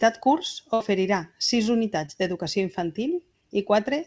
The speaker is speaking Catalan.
citat curs oferirà sis unitats d'Educació Infantil i quatre